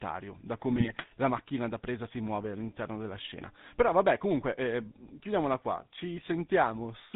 da come la macchina da presa si muove all'interno della scena. Però vabbè, comunque, eh, chiudiamola qua. Ci sentiamo su